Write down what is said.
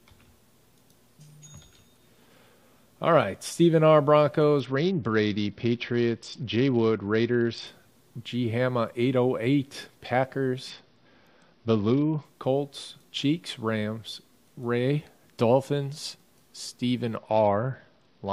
All right, Stephen R. Broncos, Rain Brady, Patriots, J. Wood, Raiders, G. Hama 808, Packers, Baloo, Colts, Cheeks, Rams, Ray, Dolphins, Stephen R.,